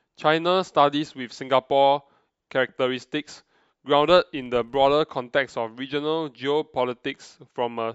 China studies with Singapore characteristics grounded in the broader context of regional geopolitics from a